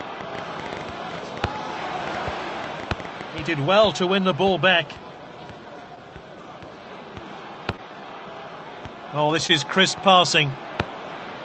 He did well to win the ball back. Oh, this is crisp passing.